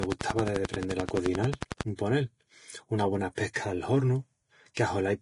gustava de deprendel a cozinal... Un ponel, una güena pesca al hornu, que axolá i